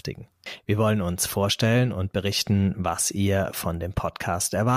Wir wollen uns vorstellen und berichten, was ihr von dem Podcast erwarten